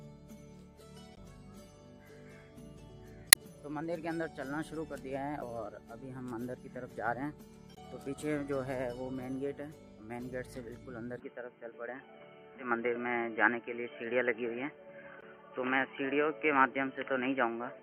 तो मंदिर के अंदर चलना शुरू कर दिया है और अभी हम अंदर की तरफ जा रहे हैं तो पीछे जो है वो मेन गेट है मेन गेट से बिल्कुल अंदर की तरफ चल पड़े हैं मंदिर में जाने के लिए सीढ़ियाँ लगी हुई हैं तो मैं सीढ़ियों के माध्यम से तो नहीं जाऊँगा